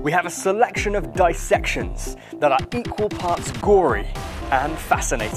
we have a selection of dissections that are equal parts gory and fascinating.